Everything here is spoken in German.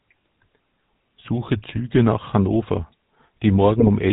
Suche Züge nach Hannover, die morgen um